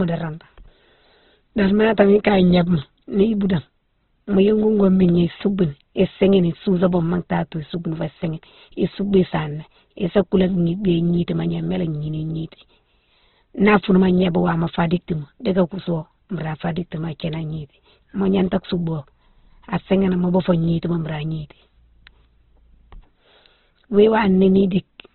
doron né. Domatoma ni kaye gnébe ma, ni boudame, mo yongou go migna isoubouni isihine, isousa bougma tatou, soubouni fo isihine, isoubou sana, isa koulé déye gnitima gnamé lé gninini i gniti, na founoun a gnébou wama fa ditima dika kouso bira fa ditima thinan gniti, mo gnata soubouho a sihine mo boufo gnitima boura gniti. Niwou wana idike